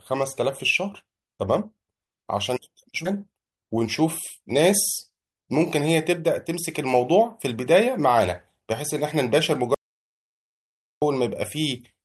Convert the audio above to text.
5000 في الشهر تمام عشان نشوف ونشوف ناس ممكن هي تبدأ تمسك الموضوع في البداية معانا بحيث ان احنا نباشر مجرد اول ما يبقى فيه